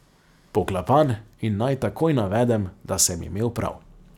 Poklapan, in naj takoj navedem, da sem imel prav.